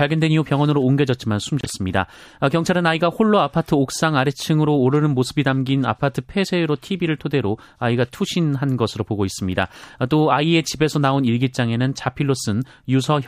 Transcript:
발견된 이후 병원으로 옮겨졌지만 숨졌습니다. 경찰은 아이가 홀로 아파트 옥상 아래층으로 오르는 모습이 담긴 아파트 폐쇄로 TV를 토대로 아이가 투신한 것으로 보고 있습니다. 또 아이의 집에서 나온 일기장에는 자필로 쓴 유서